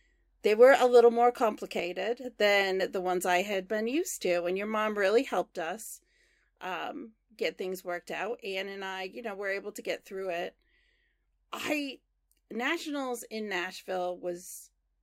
They were a little more complicated than the ones I had been used to. And your mom really helped us um, get things worked out. Ann and I, you know, were able to get through it. I, Nationals in Nashville was